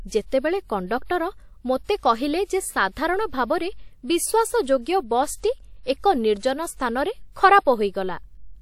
ଯେତେବେଳେ କଣ୍ଡକ୍ଟର ମୋତେ କହିଲେ ଯେ ସାଧାରଣ ଭାବରେ ବିଶ୍ୱାସଯୋଗ୍ୟ ବସ୍‌ଟି ଏକ ନିର୍ଜନ ସ୍ଥାନରେ ଖରାପ ହୋଇଗଲା!